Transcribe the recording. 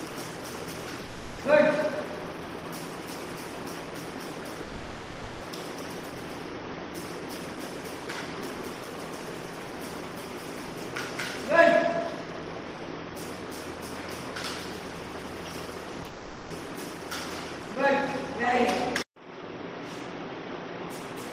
faith.